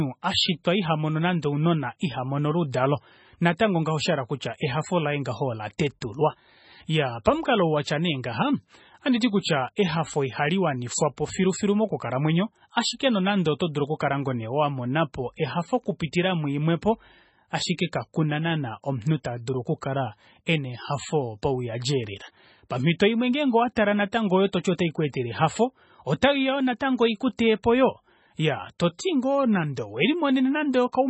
ihamono nande ounona ihamono oludalo natango ngaho osha hala okutya ehafo laye ngaho ola tetulwa. Iyaa pamukalo nee watya neengaha ohanditi kutya ehafo ihaliwanifwapo filu filu moku kalamwenyo ashike nonande oto dulu ngaane okukal awamonapo ehafo okupitila muimwepo ashike kakuna naana omunhu tadulu okukala ena ehafo pauyadi eelela. Pamito imwe ngeenge owatala natango oyo toti ota ikweetele ehafo ota iya yoo natango ikuteyepo yoo iyaa toti ngoo nande owelimonena okaume